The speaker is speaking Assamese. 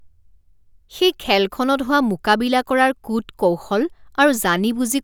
সেই খেলখনত হোৱা মোকাবিলা কৰাৰ কূট কৌশল আৰু জানি বুজি